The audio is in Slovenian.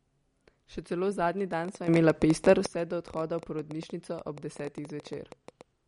Še celo zadnji dan sva imela pester, vse do odhoda v porodnišnico ob desetih zvečer.